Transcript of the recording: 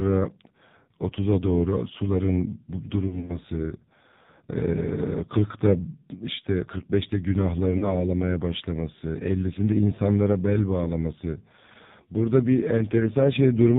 30'a doğru suların durulması, e, işte 45'te günahlarını ağlamaya başlaması, 50'sinde insanlara bel bağlaması. Burada bir enteresan şey durumu